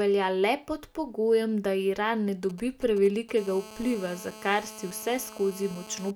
velja le pod pogojem, da Iran ne dobi prevelikega vpliva, za kar si vseskozi močno